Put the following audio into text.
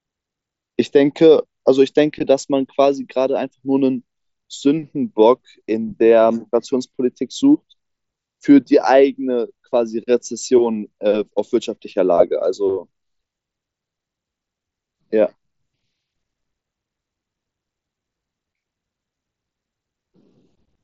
Ich denke, also ich denke, dass man quasi gerade einfach nur einen Sündenbock in der Migrationspolitik sucht für die eigene quasi Rezession äh, auf wirtschaftlicher Lage. Also ja,